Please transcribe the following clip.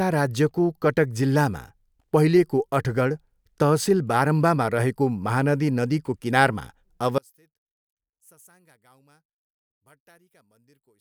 राज्यको कटक जिल्लामा, पहिलेको अठगढ, तहसिल बारम्बामा रहेको महानदी नदीको किनारमा अवस्थित ससाङ्गा गाउँमा, भट्टारिका मन्दिरको